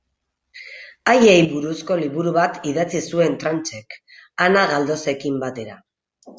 Haiei buruzko liburu bat idatzi zuen Tranchek, Ana Galdosekin batera.